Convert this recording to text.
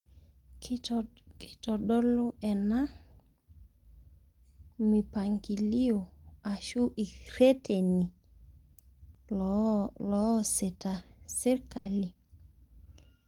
Kitodolu ena mipangilio ashu ireteni loosita serikali